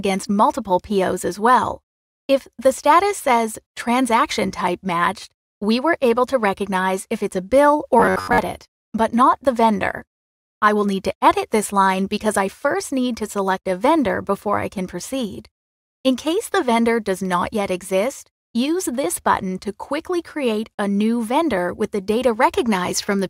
against multiple POs as well, if the status says transaction type matched, we were able to recognize if it's a bill or a credit, but not the vendor. I will need to edit this line because I first need to select a vendor before I can proceed. In case the vendor does not yet exist, use this button to quickly create a new vendor with the data recognized from the